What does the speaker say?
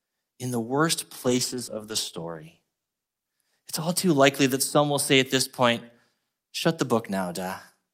in the worst places of the story. It's all too likely that some will say at this point, Shut the book now, Da.